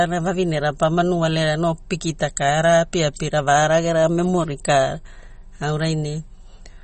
vavinera pa manualera no pikita kaara apiapira varagera memorika aurai ne